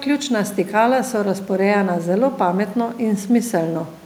ključna stikala so razporejena zelo pametno in smiselno.